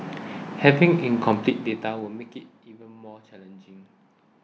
having incomplete data will make it even more challenging